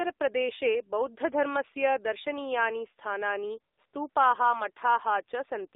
उत्तरप्रदेशे बौद्धधर्मस्य दर्शनीयानि स्थानानि, स्तूपाः, मठाः च सन्ति।